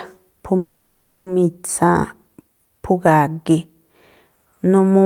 phú mitsaanꞌ, phú gagi, numuu